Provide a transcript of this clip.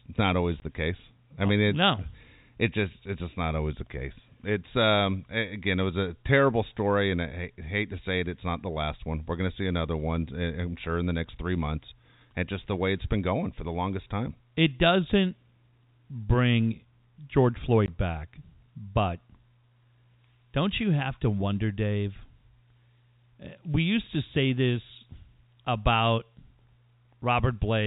not always the case. I mean, it's no it just it's just not always the case. It's um again, it was a terrible story, and I hate to say it, it's not the last one. We're going to see another one, uh, I'm sure, in the next three months, and just the way it's been going for the longest time. It doesn't bring George Floyd back, but don't you have to wonder, Dave? Uh, we used to say this about Robert Blake